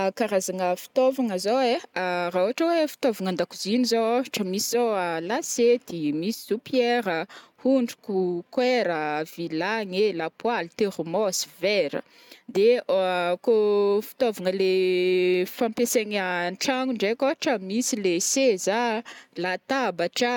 karazagna fitaovagna zao ai, raha ohatra hoe fitaovagna andakoziny zao ohatra misy zao lasety, misy soupière a, hondroko, koèra, vilagny e, lapoaly, thermos, vera, de kô fitaovagna le fampiasaigny antragno ndraiky ohatra misy leha seza a, latabatra